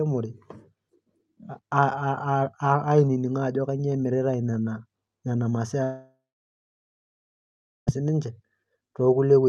uh ainining naa ajo kanyio emiritae nena nena masaa sininche tokli